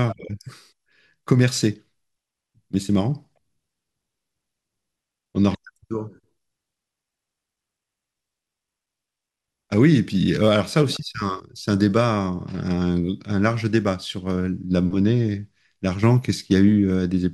commercer. Mais c'est marrant. On en reparle. Ah oui, et puis euh, alors ça aussi, c'est un, c'est un débat, un, un large débat sur euh, la monnaie, l'argent, qu'est-ce qu'il y a eu euh, à des